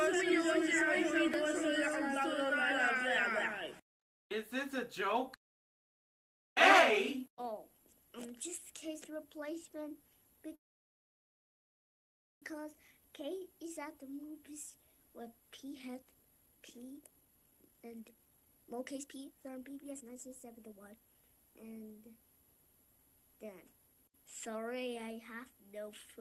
a joke? A! Oh, I'm um, just K's replacement because K is at the movies with P head, P, and lowercase p from PBS 1971 and Sorry, I have no